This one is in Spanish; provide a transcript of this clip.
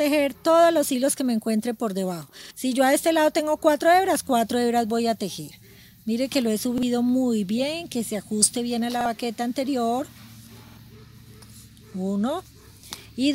tejer todos los hilos que me encuentre por debajo. Si yo a este lado tengo cuatro hebras, cuatro hebras voy a tejer. Mire que lo he subido muy bien, que se ajuste bien a la baqueta anterior. Uno y